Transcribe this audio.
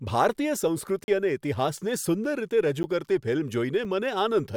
ભારતીય સંસ્કૃતિ અને ઇતિહાસને સુંદર રીતે રજૂ કરતી ફિલ્મ જોઈને મને આનંદ